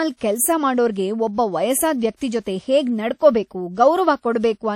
ಕೆಲ್ಸ ಮಾಡೋರ್ಗೆ ಒಬ್ಬ ವಯಸ್ಸಾದ್‌ ವ್ಯಕ್ತಿ ಜೊತೆ ಹೇಗ್‌ ನಡ್ಕೊಬೇಕು, ಗೌರವ ಕೊಡ್ಬೇಕು